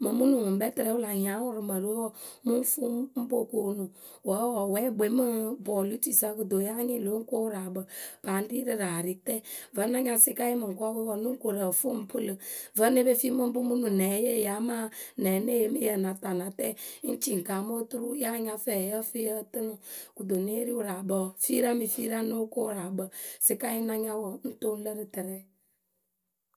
Mǝŋ mɨ nuŋ ŋwǝ ŋkpɛ tɨrɛ wǝ la hiaŋ wǝǝ rɨ mǝrǝwe wǝǝ, mɨ ŋ fuu ŋ́ po koonu. Wǝ́ wǝǝ wǝpwɛɛkpǝ we mɨ bɔlutui sa kɨto wǝ́ yáa nyɩɩ lo ŋ ko wǝraakpǝ, paa ŋ́ ri rǝ raaritǝ. Vǝ́ ŋ́ na nya sɩka ye mɨŋkɔɔwe wǝǝ ŋ́ nǝŋ koru ǝ fɨ ŋwǝ ŋ́ pɨlɨ. Vǝ́ ŋ́ ne pe fii mɨ ŋ́ pɨ mɨ nuŋ nɛ wǝ́ yeh yee amaa nɛ wǝ́ ŋ́ neh yee mɨ yǝ ŋ na ta ŋ na tɛ?ŋ ci ŋ kaŋ mɨ oturu ya nya fɛ yǝ fɨ yǝ tɨnɨ. Kɨto mǝŋ e ri wǝraakpǝ wǝǝ, fira mɨ fira ŋ́ nóo ko wǝraakpǝ sikae ŋ́ na nya w;w;w ŋ toŋ lǝ rǝ tɨrɛ.